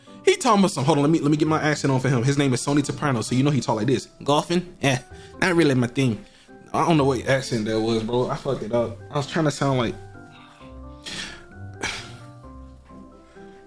He talking about some. Hold on, let me let me get my accent on for him. His name is Sony Soprano, so you know he talk like this. Golfing? Eh, not really my thing. I don't know what accent that was, bro. I fucked it up. I was trying to sound like